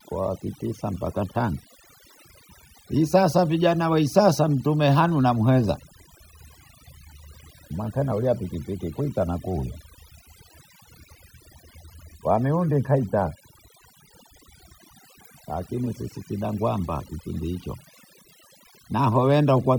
kwaki tisa mbaka tano hisasa vijana waisasa mtume hanu na mwehenza mwakanauli ya pikipiki pitanakuya wamihundikaita lakini sisi dagambwakipindi hicho nahuwenda